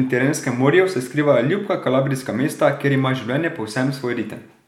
Tirenskem morju se skrivajo ljubka kalabrijska mesta, kjer ima življenje povsem svoj ritem.